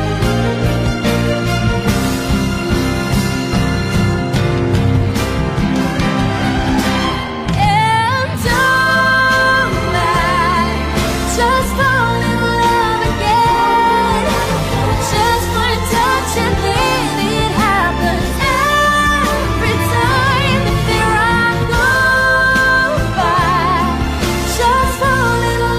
And just